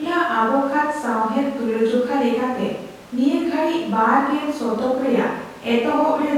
ᱚᱞᱟᱜ ᱟᱵᱽᱠᱷᱟᱡᱽ ᱥᱟᱣᱦᱮᱫ ᱛᱩᱞᱟᱹᱡᱚᱠᱷᱟ ᱞᱮᱠᱟᱛᱮ ᱱᱤᱭᱟᱹᱜᱷᱟᱹᱲᱤᱠ ᱵᱟᱨ ᱜᱮᱞ ᱥᱚᱛᱚᱠ ᱨᱮᱭᱟᱜ ᱮᱛᱚᱦᱚᱵ ᱨᱮ